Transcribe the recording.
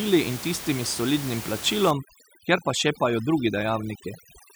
in tistimi s solidnim plačilom, kjer pa šepajo drugi dejavniki.